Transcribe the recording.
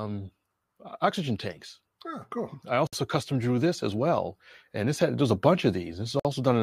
oxygen tanks. Oh, cool. I also custom drew this as well, and this had there's a bunch of these. This is also done in